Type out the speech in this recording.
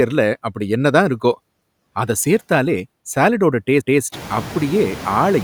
வினிகர்ல அப்படி என்னதான் இருக்கோ! அத சேர்த்தாலே சாலட்டோட டேஸ்ட் அப்படியே ஆள